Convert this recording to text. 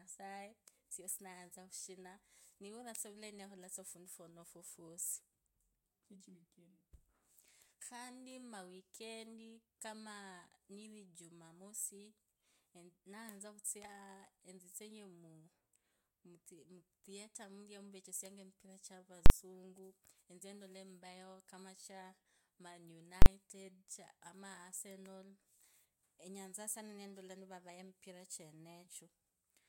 𝖼𝗁𝗂𝗆𝖺𝗆𝗈𝗌𝗂 𝗇𝖽𝖺𝗒𝖺𝗍𝗌𝖺 𝗄𝗁𝗎𝗍𝗌𝖺𝖺𝖺 𝖺𝗍𝗌𝗂𝗍𝗌𝖾𝖼𝗁𝖾 𝗆𝗎𝗍𝗁𝗂𝖾𝗍𝖺 𝗆𝗎𝗅𝗂𝗈 𝗆𝗐𝖺𝗏𝖾𝖼𝗁𝖾𝗌𝗂𝖺𝗇𝗀𝖺 𝗆𝗂𝗉𝗂𝗋𝖺 𝖼𝗁𝖺 𝗏𝖺𝗓𝗎𝗇𝗀𝗎 𝗄𝖺𝗆𝖺𝖺 𝗆𝖺𝗇𝗎𝗇𝗂𝗍𝖾𝖽 𝖺𝗆𝖺 𝖺𝗋𝗌𝖺𝗇𝖺𝗅 𝖾𝗒𝖺𝗍𝗌𝖺𝗇𝗒𝖺 𝗌𝖺𝗇𝖺 𝗇𝖾𝗇𝖽𝗈𝗅𝖺 𝗇𝗂𝗏𝖺𝗏𝖺𝗒𝖺 𝗆𝗂𝗉𝗂𝗋𝖺 𝖼𝗁𝖾𝗇𝖾𝖼𝗁𝗈.